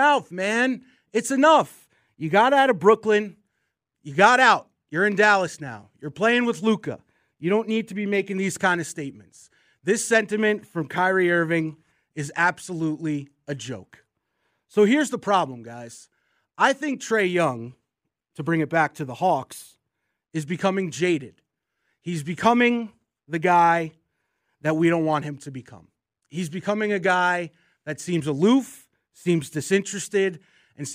mouth, man. It's enough. You got out of Brooklyn. You got out. You're in Dallas now. You're playing with Luka. You don't need to be making these kind of statements. This sentiment from Kyrie Irving is absolutely a joke. So here's the problem, guys. I think Trae Young, to bring it back to the Hawks, is becoming jaded. He's becoming the guy that we don't want him to become. He's becoming a guy that seems aloof, seems disinterested, and